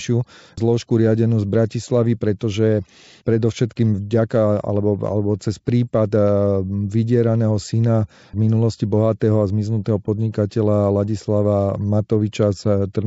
zložku riadenú z Bratislavy, pretože predovšetkým vďaka alebo, alebo cez prípad eh, vydieraného syna v minulosti bohatého a zmiznutého podnikateľa Ladislava Matoviča z